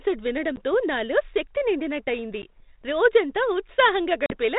concert వినడంతో నాలో శక్తి నిండినట్టు అయింది, రోజంతా ఉత్సాహంగా గడిపేలా